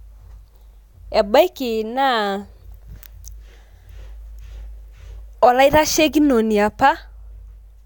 ebaiki naa olaitashekinoni apa,